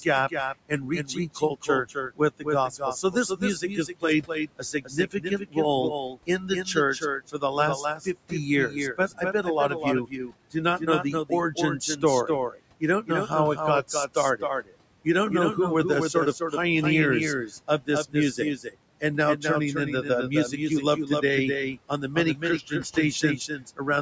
the gap and reaching culture with the gospel. So this music has played a significant role in the church for the last 50 years. But mm. I bet a lot of you do not know the origin story. You don't know how it got started. You don't know who were the sort of pioneers of this music and now turning into the music you love today on the many Christian stations around